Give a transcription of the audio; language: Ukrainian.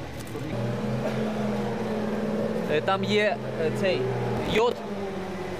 Е, там є е, цей йод.